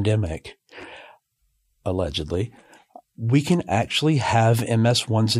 pandemic, allegedly, we can actually have MS ones